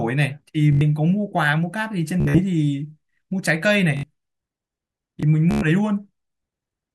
nổi này thì mình có mua quà mua cáp thì trên đấy thì mua trái cây này thì mình đấy luôn